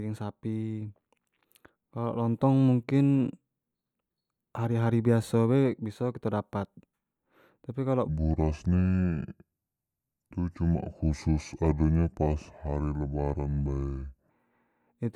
daging sapi lontong tapi hari hari biaso be biso kito dapat, tapi kalo buras ni tu cuma khusus ado nyo ni pas hari lebaran be, itu